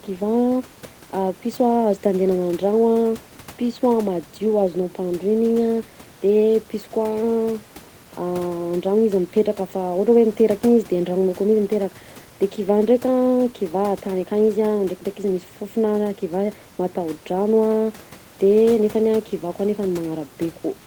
kiva a, a piso a azo tandenana andragno a, piso a madio azonao ampadroina iny a de piso koa a andrano izy mipetraka fa ohatra hoe miteraka iny izy de andranonao akao mi izy miteraka de kiva nndreka, kiva antany akany izy a, ndrekidreky izy misy fofona, kiva matao-drano a, de nefany kiva koa nefany manara-beko.